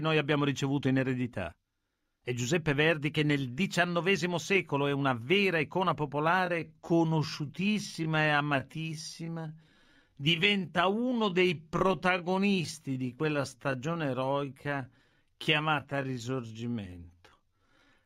noi abbiamo ricevuto in eredità. È Giuseppe Verdi che nel XIX secolo è una vera icona popolare, conosciutissima e amatissima, diventa uno dei protagonisti di quella stagione eroica chiamata Risorgimento.